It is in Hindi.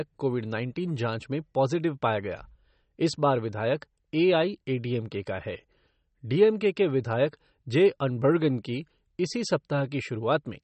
कोविड नाइनटीन जांच में पॉज़िटिव पाया गया, इस बार विधायक एआईएडीएमके का है। डीएमके के विधायक जे अनबझगन की इसी सप्ताह की शुरुआत में